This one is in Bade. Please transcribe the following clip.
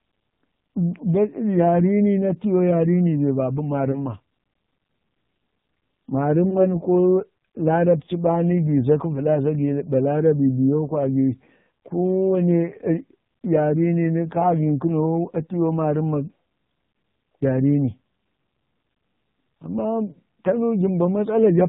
yani ni ni atiyoo be babə yarii marəmma ni ko larabci ɓani giza kə vəla za gi balarabii biyo kwa ya gi ko nani yarenini kagiŋ kənowu atiyoo marəmmak yanini amma tanu jəmba matsala